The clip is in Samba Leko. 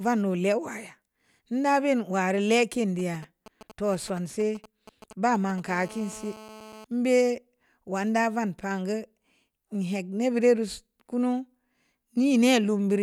vanue lae’ gwa ya nda be'n wareu lekkin de'a to'o sonse’ ba man kə kin si mbe’ yadan van pa gə in hek ne’ buri reu su kunu e’ ne’ lo'o’ n biri